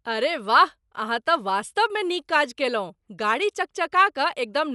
अरे वाह! अहाँ तँ वास्तवमे नीक काज कयलहुँ। गाड़ी चकचका कए एकदम